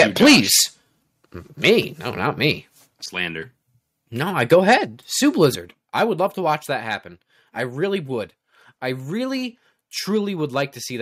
please. Me? No, not me. Slander. No, I go ahead. Sue Blizzard. I would love to watch that happen. I really would. I really, truly would like to see